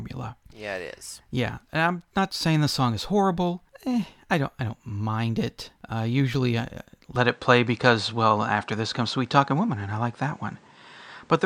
formula. Yeah, it is. Yeah, and I'm not saying the song is horrible eh, I don't I don't mind it. Uh, usually I uh, let it play because well, after this comes Sweet Talking Woman, and I like that one. But there